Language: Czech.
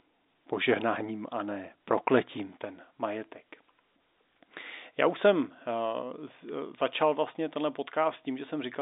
požehnáním a ne prokletím ten majetek. Já už jsem uh, začal vlastně tenhle podcast tím, že jsem říkal,